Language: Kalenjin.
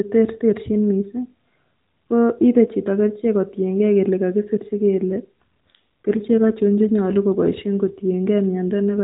cherterchin missing ko ibe chito kerichek kotiyen gee kokisirchi kele kerichek ochon kenyolu koboishen kotiyen gee miondo